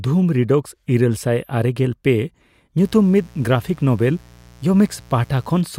ᱫᱷᱩᱢ ᱺᱨᱤᱰᱚᱠᱥ ᱤᱨᱟᱹᱞᱥᱟᱭ ᱟᱨᱮᱜᱮᱞ ᱯᱮ ᱧᱩᱛᱩᱢ ᱢᱤᱫ ᱜᱨᱟᱯᱷᱤᱠ ᱱᱳᱵᱮᱞ ᱭᱳᱢᱤᱠᱥ ᱯᱟᱦᱴᱟ ᱠᱷᱚᱱ